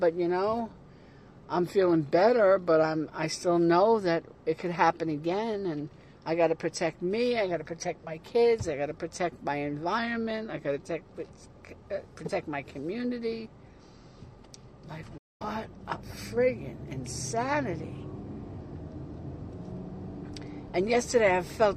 but you know, I'm feeling better, but I'm I still know that it could happen again and I got to protect me, I got to protect my kids, I got to protect my environment, I got to protect my community. Like, what a friggin' insanity. And yesterday I felt